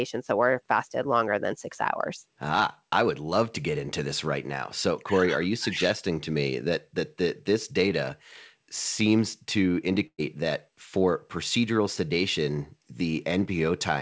patients that were fasted longer than six hours. Ah, I would love to get into this right now. So, Corey, are you suggesting to me that that, that this data seems to indicate that for procedural sedation the NPO time